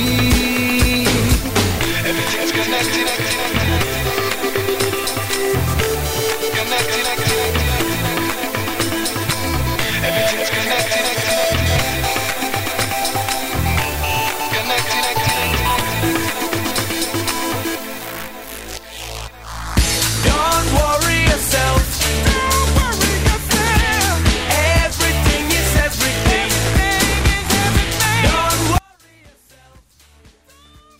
be